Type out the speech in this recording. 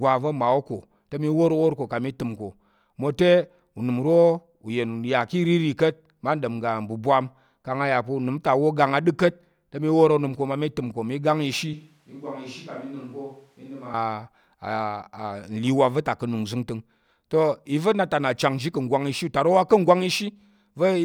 ngwan nva̱ mmawo ká̱ te mi wor awor kang ɓa mi təm mwote unəm uro uyen ya ká̱ irirì ka̱t mma ɗom ngga mɓuɓwam kang a yà pa̱ unəm ta awo gang aɗək ka̱t, te mi wor onəm ɓa mi təm ko gwang ishi mi gang ishi kang mi nəm ko mi nəm n li awap va̱ ta ka̱ anung zəngtəng, toh i va̱ nna ta na chang ji ka̱ gwang ishi, utarok wa ka̱ nggwan ishi va̱